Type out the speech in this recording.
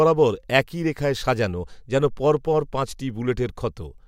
বরাবর একই রেখায় সাজানো, যেন পরপর পাঁচটি বুলেটের ক্ষত